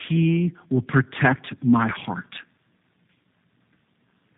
He will protect my heart.